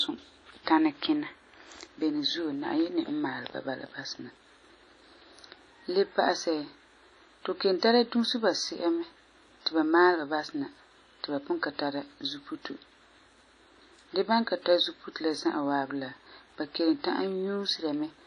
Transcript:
tãna kina. Beni zuo, Na'ayinɛ n maalɛ ba bala basena. Le pa'asɛ, tu kelum tara dusi basi'a mɛ ti ba maalɛ ba basɛ na ti ba pugum ka tara zuputo. Gee, ba n ka tari zuputo la za'a la, ba kelum tana nyuusera mɛ